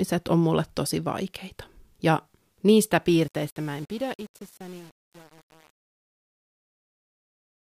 on mulle tosi vaikeita. Ja niistä piirteistä mä en pidä itsessäni ja mä haluaisin niissä kehittyä ja yritän.